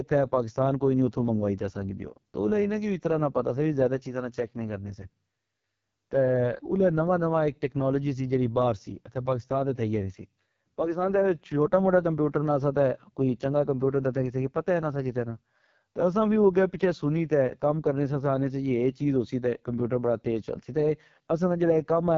پاکستا ن کونی اتھو اسا کی منگائی تہ دیو ،اسلہ انا کی اتنا پتا نا سا اے وی ذئدہ چیزا چیک نی کرنے سے ۔تہ الہ نوا نوا ٹیکنالوجی سی جیڑی بار سی ،اتھہ پاکستان تہ تھئی اہہ نی سی ۔پاکستان تہ چھوٹا موٹا کمپیوٹر نا سا تہ کوئی چنگا کمپوٹر تہ اتھہ پتا نا سا کسہ نا ۔تہ اسا وی اگہ پچھہ سنی تہ کم کرنے سیا ۔اسا آکھنے سیا اے اے چیز ہوسی تہ کمپیوٹر تیز چلسی تہ اسا نا جیڑا اے کم